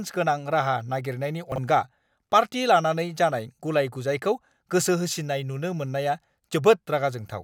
गोनां राहा नागिरनायनि अनगा पार्टि लानानै जानाय गुलाय-गुजायखौ गोसोहोसिन्नाय नुनो मोननाया जोबोद रागा जोंथाव!